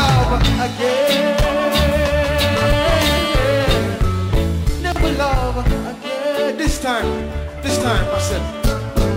this time, this time I said,